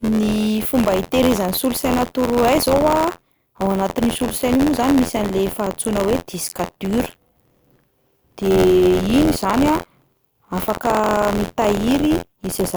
Ny fomba hitehirizan'ny solosaina torohay zao a: ao anatin'io solosaina io moa zany misy an'le efa antsoina hoe disque dur, de iny zany a afaka mitahiry izay